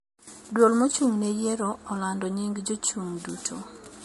Duol mochung' ne yiero olando nying jochun'g duto